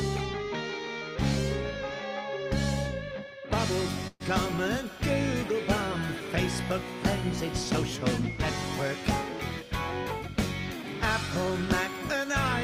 gum and Google Bomb, Facebook friends, it's social network. Apple Mac, an